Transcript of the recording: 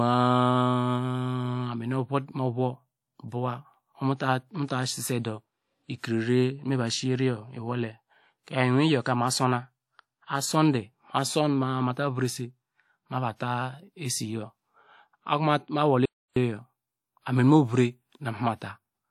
ma- a amin mu vo bowa komu ta sise du ikrere meva sisi iriyor iwole ka iwin yorka ma suna asumde ma som ma- a mata vrese mavate esiyo okonu ma wole esiyoyo amin mu vre nu ava mata